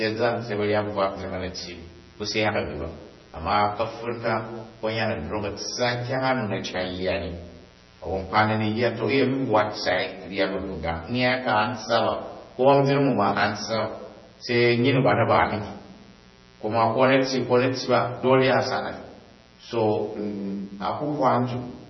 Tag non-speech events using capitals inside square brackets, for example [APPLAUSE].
anza so ba̱ryat buwa a̱mbyring a̱na̱ tyyi mi ku syak a̱mi ba, amma ka̱pfun ka, konyan a̱ drok a̱ tssa kyang a no na̱ cat yya ni, a̱wwon nkpa na̱ ni yya to uyeni wwat sai nya ba̱gungang, nnyya ka, a n tssa ba, ko anbyring uma ani tssa ba se a̱yin nu ba na̱ ba mi ni, kuma ko a̱ na tyyi ko a̱ na̱ tyyi ba, dole a san a̱ni. To [HESITATION] a huhwa nzuk u̱